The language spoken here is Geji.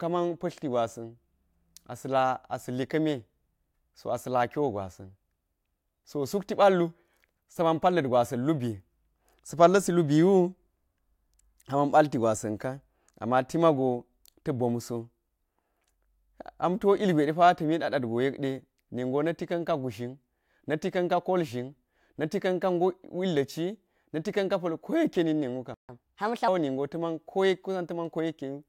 ka man pa̱lti gwasa̱n asa̱ la asa̱ li ka̱ me so asa̱ la kyo gwasa̱n so sukti balwu saman pallat gwasa̱n a lubi sa̱ palla̱ si lubi wuka man balti gwasa̱n ka ama ti mago ta̱ bomso hamto ilgwe a ta̱miɗa ɗal go yek ɗe ningo na̱ ti ka̱n kagu zhin, na̱ti ka̱n ka pa̱l ko yekke na̱k min wu kam ham tla wo ningo ta̱man ko yek kusan ta̱ man ko yekkewi